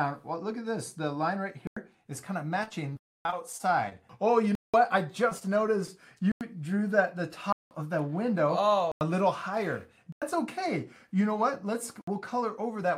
down. Well, look at this. The line right here is kind of matching outside. Oh, you what? I just noticed you drew that the top of the window oh. a little higher. That's okay. You know what? Let's we'll color over that